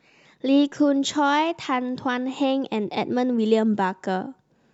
Llee Khoon Choy Tan Thuan Heng and Edmund William Barker